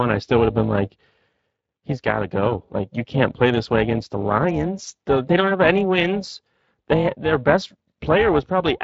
won, I still would have been like, he's got to go. Like, you can't play this way against the Lions. The, they don't have any wins. They Their best player was probably